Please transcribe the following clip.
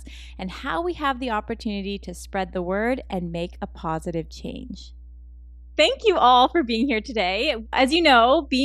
and how we have the opportunity to spread the word and make a positive change. Thank you all for being here today. As you know, being